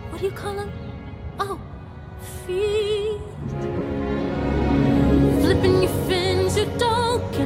what do you call them? Oh, feet. Flipping your fins, you don't get